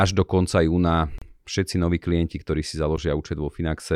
do konca júna všetci noví klienti, ktorí si založia účet vo Finaxe,